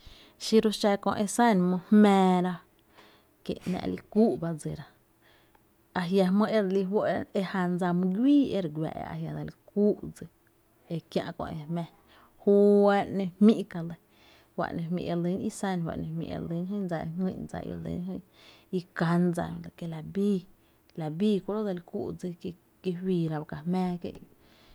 Xiru xa köö e sán my jmáára, kie’ ‘nⱥ’ li kúu’ ba dsira, ajia’ jmýy re lí fó’ e jan dsa my güii e re guⱥ e jia’ dse li kúu’ dsí e kiä’ köö e jmⱥⱥ, juá’n ‘nó jmí’ ka lɇ, juá’n ‘no jmí’ re lýn i san juá’n ‘no jmí’ re lýn jyn dsa i jngÿ’n dsa i re lýn jyn dsa i ká’ dsa kie’ la bii la bíi kuro’ dse li kúu’ dsí ki juiira ba ka jmⱥⱥ kié’